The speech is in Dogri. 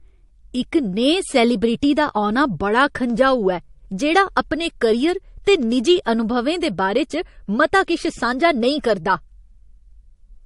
इक नेहे सैलेब्रिटी दा औना बड़ा खंझाऊ ऐ जेह्ड़ा अपने करियर ते निजी अनुभवें दे बारे च मता किश सांझा नेईं करदा ।